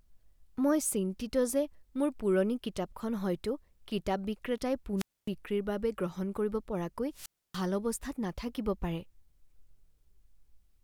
মই চিন্তিত যে মোৰ পুৰণি কিতাপখন হয়তো কিতাপ বিক্ৰেতাই বিক্ৰীৰ বাবে গ্ৰহণ কৰিব পৰাকৈ ভাল অৱস্থাত নাথাকিব পাৰে।